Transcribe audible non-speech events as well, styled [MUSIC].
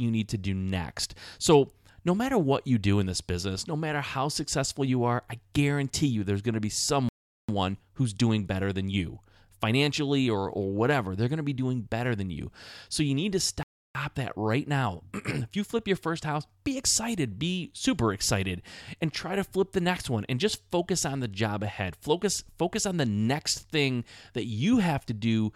you need to do next. So, no matter what you do in this business, no matter how successful you are, I guarantee you there's going to be someone who's doing better than you financially or, or whatever. They're going to be doing better than you. So you need to stop that right now. [CLEARS THROAT] if you flip your first house, be excited, be super excited and try to flip the next one and just focus on the job ahead. Focus focus on the next thing that you have to do